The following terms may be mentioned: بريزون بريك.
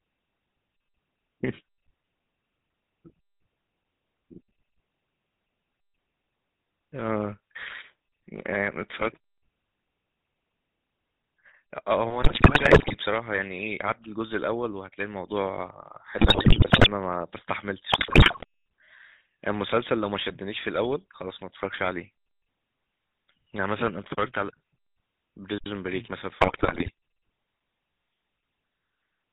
اه يعني اتفرجت اه هو ناس كتير قالت لي بصراحه يعني ايه عدي الجزء الاول وهتلاقي الموضوع حلو قوي بس انا ما بستحملتش الصراحه يعني المسلسل لو ما شدنيش في الاول خلاص ما اتفرجش عليه يعني مثلا اتفرجت على بريزون بريك مثلا اتفرجت عليه